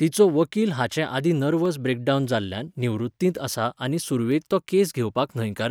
तिचो वकील हाचे आदीं नर्वस ब्रेकडावन जाल्ल्यान निवृत्तींत आसा आनी सुरवेक तो केस घेवपाक न्हयकार